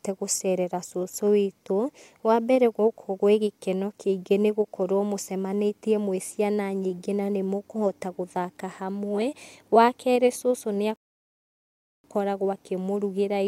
gũcerera cũcũ witũ. Wa mbere gũkũ gwĩ gĩkeno kĩingĩ nĩ gũkorwo mũcemanĩtie mwĩ ciana nyingĩ na nĩ mũkũhota gũthaka hamwe. Wa kerĩ cũcũ nĩ akoragwo akĩmũrugĩra